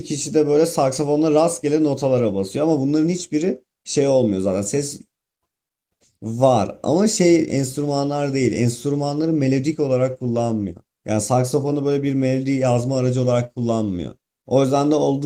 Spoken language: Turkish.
kişi de böyle saksafonla rastgele notalara basıyor ama bunların hiçbiri şey olmuyor zaten ses var ama şey enstrümanlar değil enstrümanları melodik olarak kullanmıyor. Yani saksafonu böyle bir melodi yazma aracı olarak kullanmıyor. O yüzden de